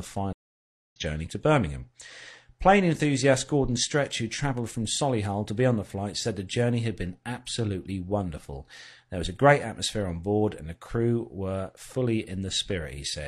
final journey to Birmingham. Plane enthusiast Gordon Stretch, who travelled from Solihull to be on the flight, said the journey had been absolutely wonderful. There was a great atmosphere on board, and the crew were fully in the spirit, he said.